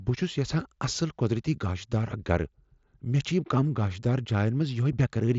"بہٕ چھس یژھان اصل قدرتی گاشہٕ دار اکھ گرٕ مےٚ چھ کم گاشہٕ دار جاین منز یٔہے بےٚ قرٲری